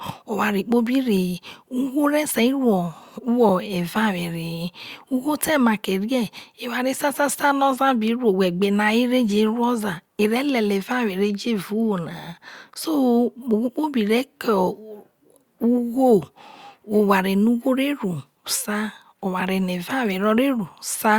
oware kpobi rehe ugho re sai ru eva were he ugho te make ro eware sasa no oza bi ru owhe hayo je ru oza or ru eva were jo eva uwuo hu so ohwo kpobi re ke oware no ughe re ru sa oware no eva were re ru sa